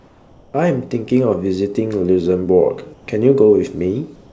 I Am thinking of visiting Luxembourg Can YOU Go with Me